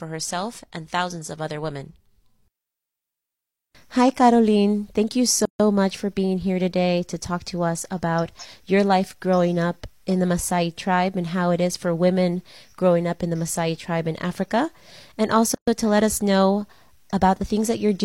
for herself and thousands of other women. Hi, Carolyne. Thank you so much for being here today to talk to us about your life growing up in the Maasai tribe and how it is for women growing up in the Maasai tribe in Africa, and also to let us know about the things that you're